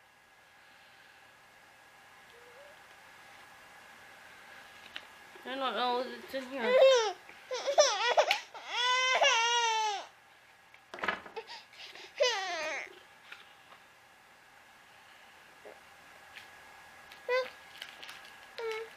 I don't know if it's in here.